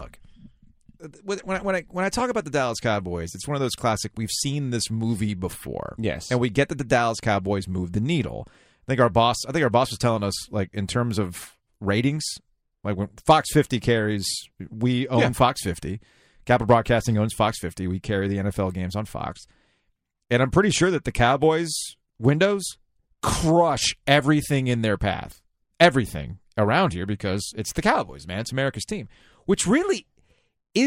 look. When I, when I when I talk about the Dallas Cowboys, it's one of those classic. We've seen this movie before. Yes, and we get that the Dallas Cowboys move the needle I think our boss, I think our boss was telling us like in terms of ratings, like when Fox 50 carries, we own yeah. Fox 50. Capital Broadcasting owns Fox 50. We carry the NFL games on Fox. And I'm pretty sure that the Cowboys windows crush everything in their path. Everything around here because it's the Cowboys, man. It's America's team, which really is